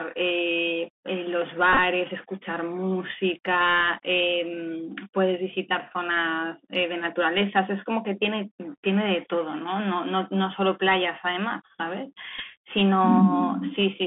eh, eh, los bares, escuchar música, em, puedes visitar zonas eh, de naturaleza, o sea, es como que tiene, tiene de todo, ¿no? No, no, no solo playas además, ¿sabes? Sino, sí, sí,